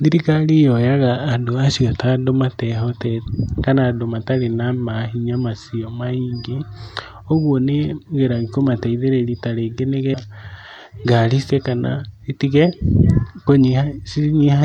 Thirikari yoyaga andũ acio ta andũ matehotete, kana andũ matarĩ na mahinya macio maingĩ, ũguo nĩ ĩgeragia kũmateithĩrĩria ta rĩngĩ nĩgetha ngari kana itige kũnyiha, cinyihanyihie